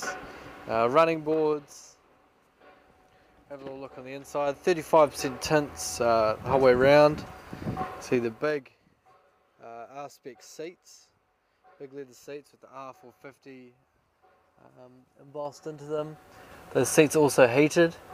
uh, running boards. Have a little look on the inside, 35% tints uh, the whole way around. See the big uh, R-spec seats big leather seats with the R450 um, embossed into them. The seats also heated.